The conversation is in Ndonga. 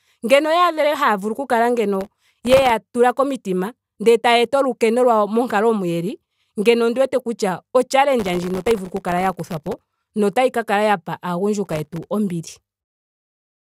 ngele oyaadhele ngeno haya vulu ngeno yeya tula komitima. ndele tayeeta olukeno lwawo monkalo moka yeli. ngeno ondi wete kutya o challenge ndjino otayi vulu oku kala ya kuthwapo. notayi ka kala ya pa aagundjuka yetu ombili